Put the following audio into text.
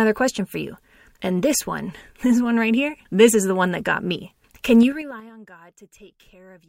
another question for you. And this one, this one right here, this is the one that got me. Can you rely on God to take care of